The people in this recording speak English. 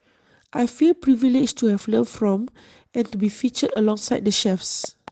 I feel privileged to have learnt from and to be featured alongside the chefs